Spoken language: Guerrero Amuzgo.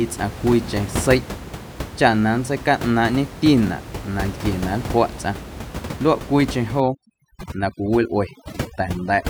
tsꞌaⁿ cwiicheⁿ seiꞌ chaꞌ na nntseicaꞌnaaⁿꞌñetinaꞌ nantquie na nlcwaꞌ tsꞌaⁿ luaꞌ cwiicheⁿ joo na cwiwilꞌue ta̱nda̱ꞌ.